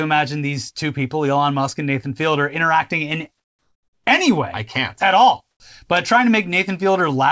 imagine these two people, Elon Musk and Nathan Fielder, interacting in any way. I can't. At all. But trying to make Nathan Fielder laugh